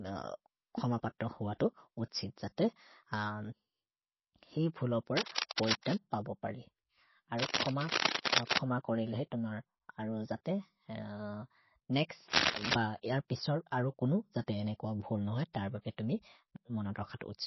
खम पत्तो हुअतो उछित् जते हेइ भोलोपर पोइतन् पबो परे। अरो खम, खम कोरेले हेइ तुमर् अरो जते नेक्स् ब एर् पिसोर् अरो कुनु जते एने कुअ भोल्नो हर् तर् बपे तुमि मनक् रख तु उछित्।